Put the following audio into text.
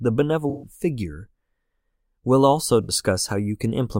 the benevolent figure. We'll also discuss how you can implement